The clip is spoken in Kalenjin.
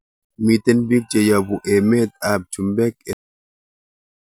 Miten pik che yabu emet ab chumbek